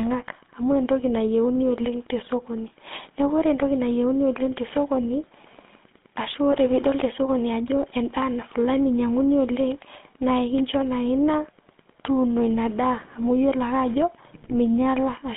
amu entoki nayieuni oleng te e sokoni neeku ore ontoki nayieuni olleng te esokoni ashuu oree piidol te sokoni ajoo endaa fulani einyanguni oleng naa ekinchoo naa ina tuuno ina daa amu iyiolo ake ajo meinyala